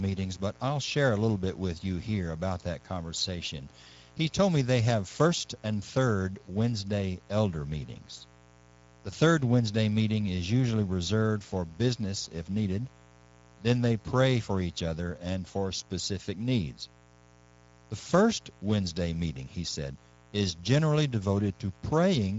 meetings, but I'll share a little bit with you here about that conversation. He told me they have first and third Wednesday elder meetings. The third Wednesday meeting is usually reserved for business if needed. Then they pray for each other and for specific needs. The first Wednesday meeting, he said, is generally devoted to praying